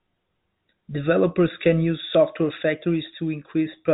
Developers can use software factories to increase